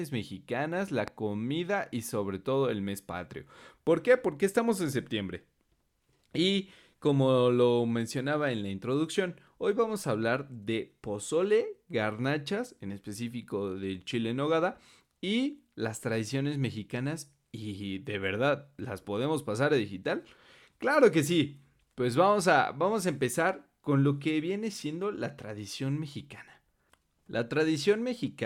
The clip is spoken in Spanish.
mexicanas, la comida y sobre todo el mes patrio. ¿Por qué? Porque estamos en septiembre. Y como lo mencionaba en la introducción, hoy vamos a hablar de pozole, garnachas, en específico del chile nogada, y las tradiciones mexicanas. ¿Y de verdad las podemos pasar a digital? Claro que sí. Pues vamos a, vamos a empezar con lo que viene siendo la tradición mexicana. La tradición mexicana